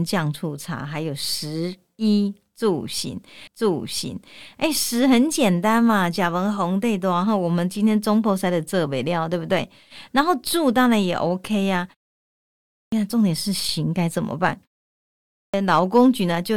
酱醋茶，还有食衣住行。哎，食很简单嘛，甲文红对多。然后我们今天中破塞的这尾料，对不对？然后住当然也 OK 呀。现在重点是行该怎么办？呢，劳工局呢就